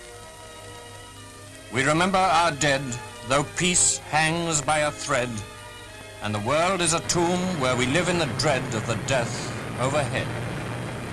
We remember our dead, though peace hangs by a thread, and the world is a tomb where we live in the dread of the death overhead.